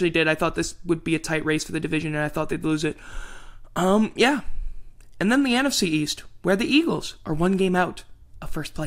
did. I thought this would be a tight race for the division, and I thought they'd lose it. Um, yeah. And then the NFC East, where the Eagles are one game out of first